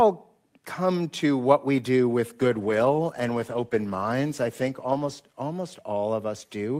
all come to what we do with goodwill and with open minds. I think almost, almost all of us do.